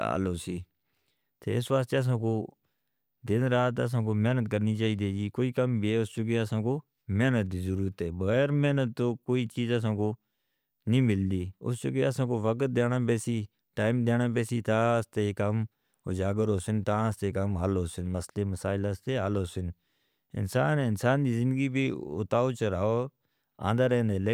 آلو سی تے اس واسطے سانوں کو دن رات دا سانوں کو محنت کرنی چاہی دی۔ کوئی کم بیوستہ گیا سانوں کو محنت دی ضرورت ہے بغیر محنت تو کوئی چیز سانوں کو نہیں مل دی۔ اس توں گیا سانوں کو وقت دیاناں بیسی ٹائم دیاناں بیسی تاس تے کم ہو جاکر ہو سن تاس تے کم حل ہو سن مسئلے مسائلہ تے حل ہو سن۔ انسان انسان دی زندگی بھی اتاو چراہو آندہ رہنے